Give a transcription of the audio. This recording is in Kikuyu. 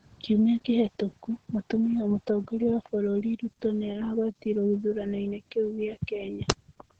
Kiumĩa kĩhetũku, mũtumia wa mũtomgoria wa bũrũri Ruto nĩ aragwetirwo gĩthuraninĩ kĩu gĩa Kenya.